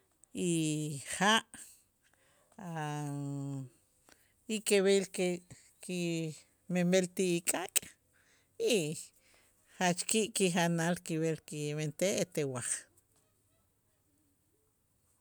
y ja' a' y que b'el que kimenb'el ti k'aak' y jach ki'ki' janal kib'el kimentej etel waj.